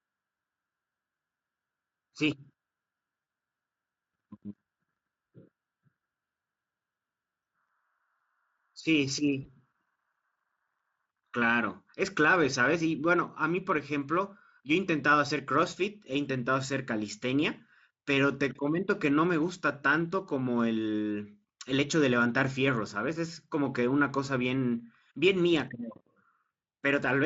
sí, sí, sí. Claro, es clave, ¿sabes? Y bueno, a mí, por ejemplo, yo he intentado hacer CrossFit, he intentado hacer calistenia, pero te comento que no me gusta tanto como el, el hecho de levantar fierro, ¿sabes? Es como que una cosa bien, bien mía, Pero tal